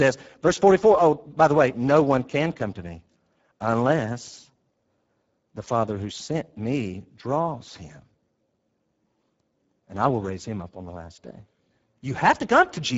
says. Verse 44. Oh, by the way, no one can come to me unless the Father who sent me draws him. And I will raise him up on the last day. You have to come to